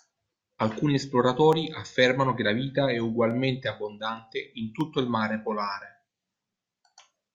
Alcuni esploratori affermano che la vita è ugualmente abbondante in tutto il mare polare.